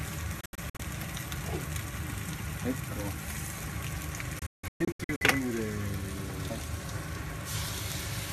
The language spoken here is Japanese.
はい、食めんつゆとんで、はい、